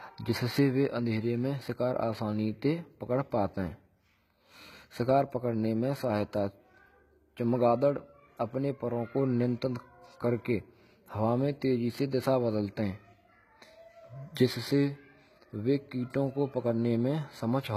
Jisse ve andhairai maiin shikar asani sai pakad paatai hain. Shikar pakdanai maiin sahayata. Chamagaadad apnai paro ko naiwnatam karkai hawa maiin tejee se disha badalate hain. Jissai va keeto ko pakdanai